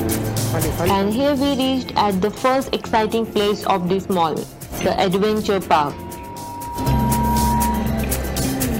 And here we reached at the first exciting place of this mall, the Adventure Park.